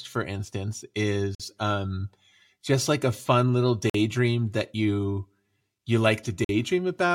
for instance, is um, just like a fun little daydream that you you like to daydream about